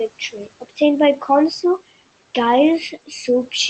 victory, obtained by consul Gaius Sulpicius